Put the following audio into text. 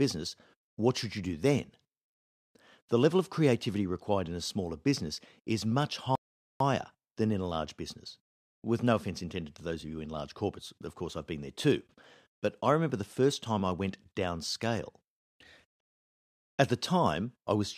business, what should you do then? the level of creativity required in a smaller business is much higher than in a large business. With no offense intended to those of you in large corporates, of course, I've been there too. But I remember the first time I went downscale. At the time, I was